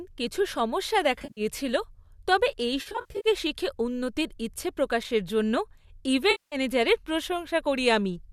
কিছু সমস্যা দেখা দিয়েছিল, তবে এইসব থেকে শিখে উন্নতির ইচ্ছাপ্রকাশের জন্য ইভেন্ট ম্যানেজারের প্রশংসা করি আমি।